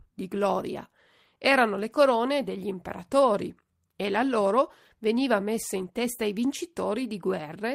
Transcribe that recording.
di gloria. Erano le corone degli imperatori e l'alloro veniva messo in testa ai vincitori di guerre